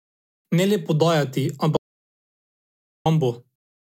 Ne le podajati, ampak obrambo.